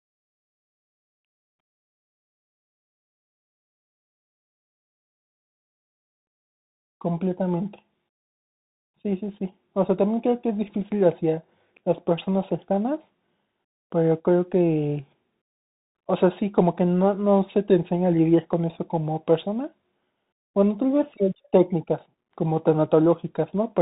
Completamente. Sí, sí, sí. O sea, también creo que es difícil hacia las personas cercanas, pero creo que O sea, sí, como que no, no se te enseña a lidiar con eso como persona. Bueno, tal vez sí hay técnicas como tanatológicas, ¿no?